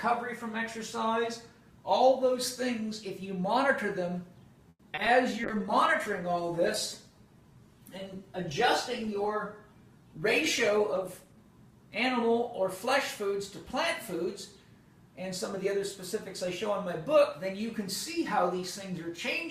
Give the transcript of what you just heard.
recovery from exercise? All those things, if you monitor them as you're monitoring all this and adjusting your ratio of animal or flesh foods to plant foods, and some of the other specifics I show in my book, then you can see how these things are changing,